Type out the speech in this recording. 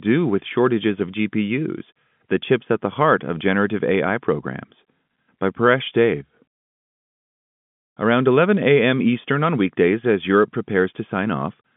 do with shortages of GPUs, the chips at the heart of generative AI programs. By Paresh Dave. Around 11 a.m. Eastern on weekdays, as Europe prepares to sign off,